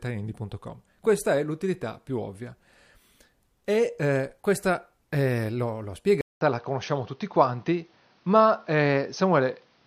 italianindi.com. Questa è l'utilità più ovvia. E eh, questa l'ho, l'ho, spiegata, la conosciamo tutti quanti, ma Samuele,